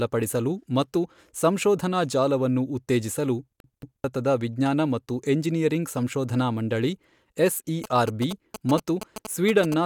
ಬಲಪಡಿಸಲು ಮತ್ತು ಸಂಶೋಧನಾ ಜಾಲವನ್ನು ಉತ್ತೇಜಿಸಲು ಭಾರತದ ವಿಜ್ಞಾನ ಮತ್ತು ಎಂಜಿನಿಯರಿಂಗ್ ಸಂಶೋಧನಾ ಮಂಡಳಿ ಎಸ್ಇಆರ್ ಬಿ ಮತ್ತು ಸ್ವೀಡನ್ ನ